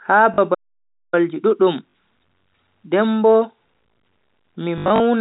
ha babalji duddum den bo mi maunan